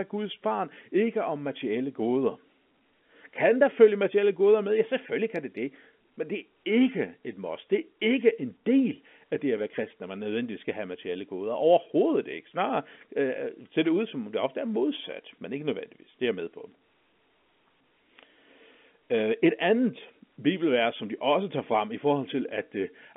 Guds barn, ikke om materielle goder. Kan der følge materielle goder med? Ja, selvfølgelig kan det det. Men det er ikke et must. Det er ikke en del af det at være kristen, at man nødvendigvis skal have materielle goder. Overhovedet ikke. Snarere øh, ser det ud, som om det ofte er modsat, men ikke nødvendigvis. Det er jeg med på. Øh, et andet bibelvers, som de også tager frem i forhold til at øh,